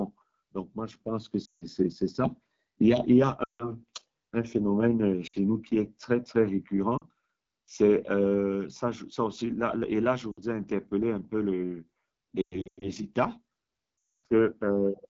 Donc moi, je pense que c'est c'est- c'est ça. Il y a, il y a un phénomène euh, chez nous qui est très, très récurrent. C'est euh, ça, ça aussi, là, et là, je voudrais interpeller un peu le, les, les États, que euh,